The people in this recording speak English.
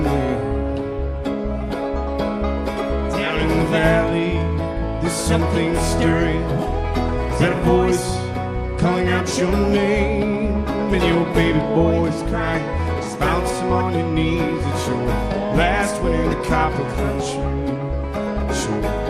wind Down in the valley there's something stirring Is that a voice calling out your name And your baby boy's crying Just bounce him on your knees It's your last win in the copper country It's your